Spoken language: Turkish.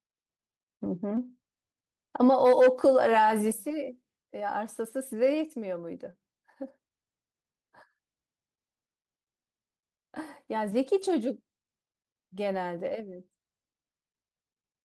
Hı hı. Ama o okul arazisi, e, arsası size yetmiyor muydu? Ya zeki çocuk genelde evet.